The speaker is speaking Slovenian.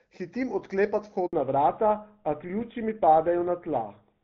Hitim odklepat vhodna vrata, a ključi mi padejo na tla.